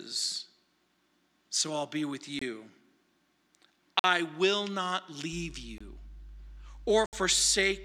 so I'll be with you. I will not leave you or forsake